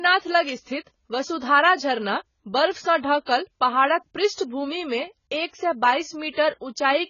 लग स्थित वसुधारा झरना बर्फसँ ढँकल पहाड़क पृष्ठभूमि मे एक सए बाइस मीटर ऊँचाईक